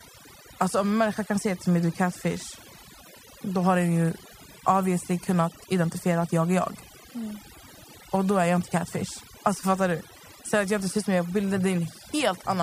alltså, om en människa kan säga till mig du catfish, då har den ju obviously kunnat identifiera att jag är jag. Mm. Och då är jag inte catfish. Alltså fattar du? Så att jag inte ser ut som jag bilder är en helt annan